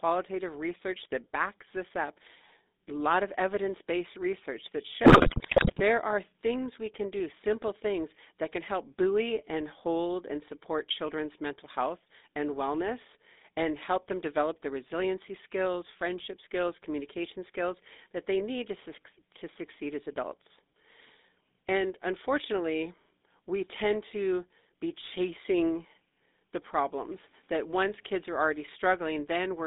qualitative research that backs this up. A lot of evidence based research that shows there are things we can do, simple things that can help buoy and hold and support children's mental health and wellness and help them develop the resiliency skills, friendship skills, communication skills that they need to, su- to succeed as adults. And unfortunately, we tend to be chasing the problems that once kids are already struggling, then we're